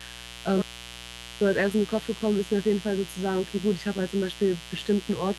Ähm, So als erstes in den Kopf gekommen ist mir auf jeden Fall so zu sagen, okay, gut, ich habe halt zum Beispiel bestimmten Ort,